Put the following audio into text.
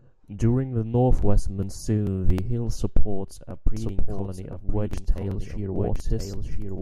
During the north-west monsoon, the hill supports a breeding colony of wedge-tailed shearwaters.